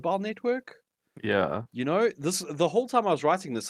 network? Yeah. You know, this the whole time I was writing this,